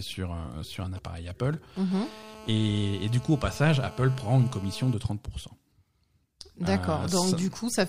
sur un, sur un appareil Apple. Mm-hmm. et, du coup, au passage, Apple prend une commission de 30%. D'accord, donc du coup ça